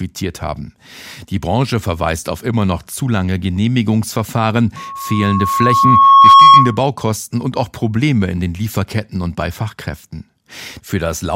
profitiert haben. Die Branche verweist auf immer noch zu lange Genehmigungsverfahren, fehlende Flächen, gestiegene Baukosten und auch Probleme in den Lieferketten und bei Fachkräften. Für das